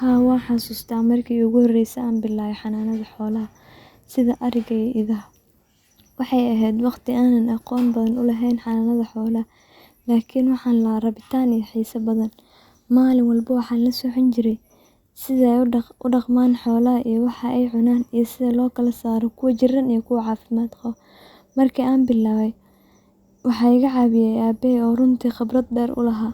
Haa wan xasuusta markii igu horeyse an bilawe xananada xoloha sida ariga iyo idaha, waxay ehed waqti an aqon badan uleheen xananada xollaha lakin waxan laha rabitan iyo xisaa badan, maalin waxan la socon jire sida ay udhaqman iyo waxa ay cunan iyo sida loo kala saaro kuwan jiran iyo kuwa caafimad qabo, marki an bilawe waxa iga caawiye abehey oo runti qibrad dheer ulaha,